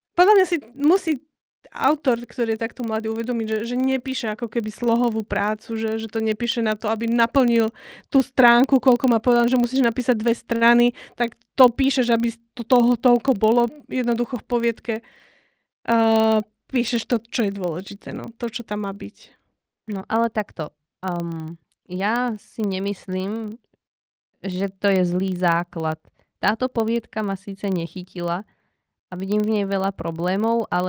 podľa mňa si musí autor, ktorý je takto mladý, uvedomiť, že, že nepíše ako keby slohovú prácu, že, že to nepíše na to, aby naplnil tú stránku, koľko má povedal, že musíš napísať dve strany, tak to píšeš, aby to toho toľko bolo. Jednoducho v povietke. uh, ehm, píšeš to, čo je dôležité, no. To, čo tam má byť. No, ale takto. Um, ja si nemyslím, že to je zlý základ. Táto poviedka ma síce nechytila a vidím v nej veľa problémov, ale